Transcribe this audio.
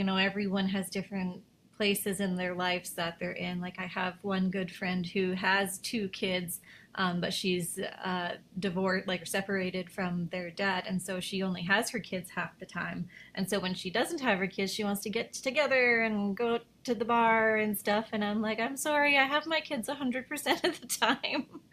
know, everyone has different places in their lives that they're in. Like I have one good friend who has two kids, um, but she's uh, divorced, like separated from their dad, and so she only has her kids half the time. And so when she doesn't have her kids, she wants to get together and go to the bar and stuff. And I'm like, I'm sorry, I have my kids 100% of the time.